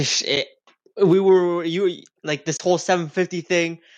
it, we were you like this whole 750 thing.